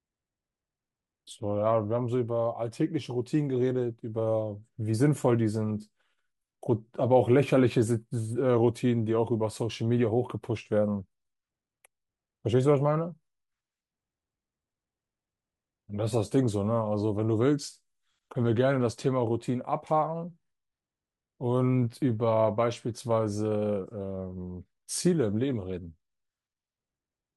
So, ja, wir haben so über alltägliche Routinen geredet, über wie sinnvoll die sind, Ru- aber auch lächerliche Si- äh, Routinen, die auch über Social Media hochgepusht werden Verstehst du, was ich meine? Und das ist das Ding so, ne? Also, wenn du willst, können wir gerne das Thema Routinen abhaken und über beispielsweise ähm, Ziele im Leben reden.